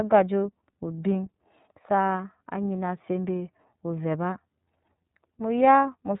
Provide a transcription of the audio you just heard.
agaje obin saa nyina se be ovɛ ba muya muso